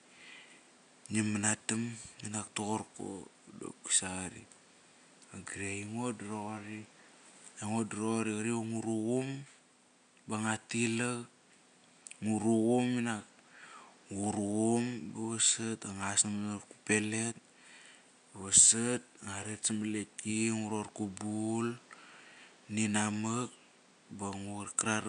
ngi manatam inak toqorko. Aingo da roqori. Aingo da roqori qari va nguruqum ba nguat tilak, nguruqum inak nguruqum ba vasat da ngu as namat gu pelet vasat, ngua ret samat lekti, ngu ror gu bul ninamak ba ngu rak,